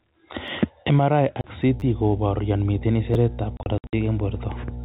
Mri ak ct koboru yon miten iseret ab korotik en orto